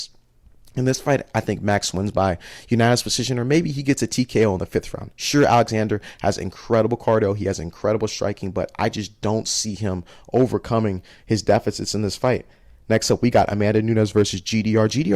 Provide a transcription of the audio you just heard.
In this fight, I think Max wins by unanimous decision, or maybe he gets a TKO in the fifth round. Sure, Alexander has incredible cardio, he has incredible striking, but I just don't see him overcoming his deficits in this fight. Next up, we got Amanda Nunes versus GDR. GDR